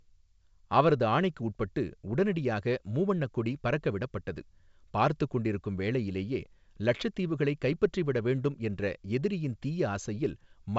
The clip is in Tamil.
அவரது ஆணைக்கு உட்பட்டு, உடனடியாக மூவண்ணக்கொடி பறக்க விடப்பட்டது, பார்த்துக் கொண்டிருக்கும் வேளையிலேயே, இலட்சத்தீவுகளைக் கைப்பற்றிவிட வேண்டும் என்ற எதிரியின் தீய ஆசையில்